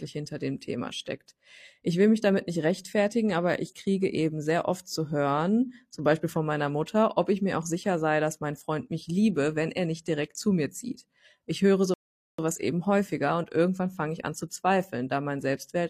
hinter dem Thema steckt. Ich will mich damit nicht rechtfertigen, aber ich kriege eben sehr oft zu hören, zum Beispiel von meiner Mutter, ob ich mir auch sicher sei, dass mein Freund mich liebe, wenn er nicht direkt zu mir zieht. Ich höre sowas eben häufiger und irgendwann fange ich an zu zweifeln, da mein Selbstwert